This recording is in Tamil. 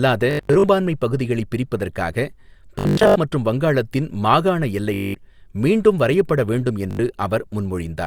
அல்லாத பெரும்பான்மை பகுதிகளைப் பிரிப்பதற்காக பஞ்சாப் மற்றும் வங்காளத்தின் மாகாண எல்லைகள் மீண்டும் வரையப்பட வேண்டும் என்று அவர் முன்மொழிந்தார்.